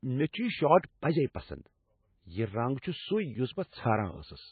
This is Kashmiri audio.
مےٚ چھِ یہ شٲرٹ پزی پسند ۔ یہ رنگ چُھ سُے یُس بہٕ ژھاران ٲسٕس ۔